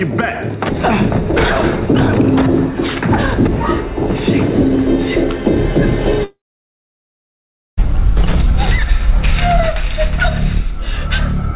get back.